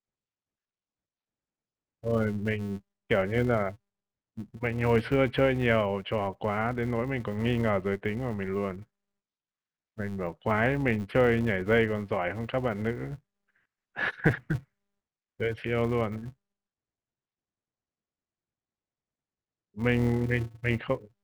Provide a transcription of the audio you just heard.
rồi mình kiểu như là mình hồi xưa chơi nhiều trò quá đến nỗi mình còn nghi ngờ giới tính của mình luôn mình bảo quái mình chơi nhảy dây còn giỏi hơn các bạn nữ chơi siêu luôn mình mình mình không